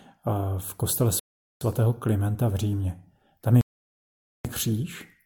eh, v kostele svatého Klimenta v Římě. Tam je kříž,